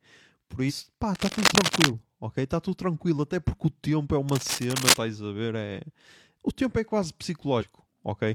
Por isso, pá, está tudo tranquilo. Ok? Está tudo tranquilo. Até porque o tempo é uma cena, estás a ver? É... O tempo é quase psicológico. Ok?